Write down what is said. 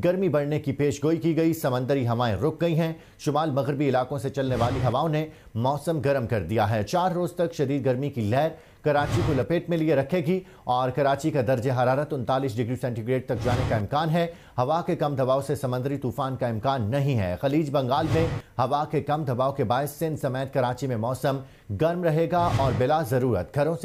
گرمی بڑھنے کی پیش گوئی کی گئی سمندری ہوائیں رک گئی ہیں شمال مغربی علاقوں سے چلنے والی ہواؤں نے موسم گرم کر دیا ہے چار روز تک شدید گرمی کی لہر کراچی کو لپیٹ میں لیے رکھے گی اور کراچی کا درجہ حرارت انتالیس ڈگری سینٹی گریڈ تک جانے کا امکان ہے ہوا کے کم دباؤ سے سمندری طوفان کا امکان نہیں ہے خلیج بنگال میں ہوا کے کم دباؤ کے باعث سن سمیت کراچی میں موسم گرم رہے گا اور بلا ضرورت گھروں